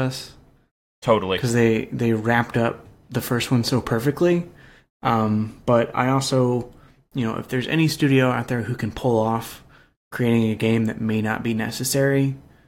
Us. Totally. Because they, they wrapped up the first one so perfectly. Um, but I also, you know, if there's any studio out there who can pull off creating a game that may not be necessary